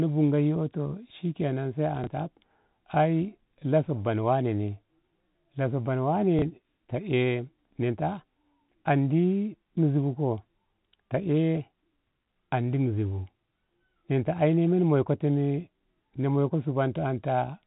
bunga ɗoto shikenan sai an ta ab ai las bano wane las ban wane ta. e nenta andi mizi bu ko ta e andi mizi bu inta ne ai ne moiko te me in moiko suba an ta